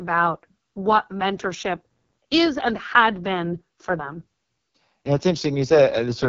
about what mentorship is and had been for them. Yeah, it's interesting. You said uh, it's sort